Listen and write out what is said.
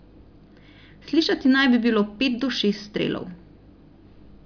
Slišati naj bi bilo pet do šest strelov.